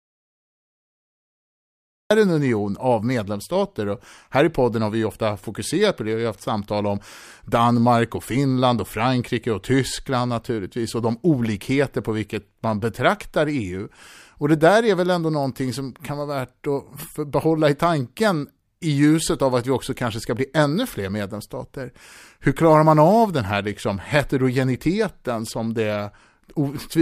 är en union av medlemsstater. Och här i podden har vi ofta fokuserat på det. Vi har haft samtal om Danmark och Finland och Frankrike och Tyskland naturligtvis. Och de olikheter på vilket man betraktar EU. Och det där är väl ändå någonting som kan vara värt att behålla i tanken i ljuset av att vi också kanske ska bli ännu fler medlemsstater. Hur klarar man av den här liksom heterogeniteten som det